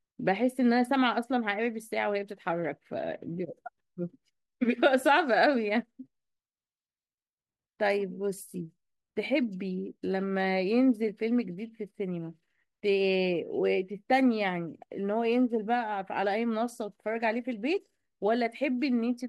بحس ان انا سامعه اصلا حقائب الساعه وهي بتتحرك فبيبقى بيبقى صعب قوي يعني طيب بصي تحبي لما ينزل فيلم جديد في السينما ت... وتستني يعني ان هو ينزل بقى على اي منصة وتتفرجي عليه في البيت ولا تحبي ان انت